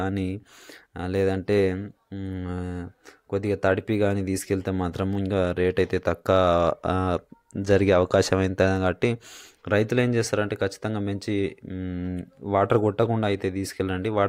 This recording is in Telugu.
కానీ లేదంటే కొద్దిగా తడిపి కానీ తీసుకెళ్తే మాత్రం ఇంకా రేట్ అయితే తక్కువ జరిగే అవకాశం ఎంత కాబట్టి రైతులు ఏం చేస్తారంటే ఖచ్చితంగా మంచి వాటర్ కొట్టకుండా అయితే తీసుకెళ్ళండి